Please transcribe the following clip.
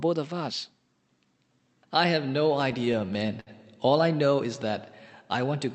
both of us? I have no idea, man. All I know is that I want to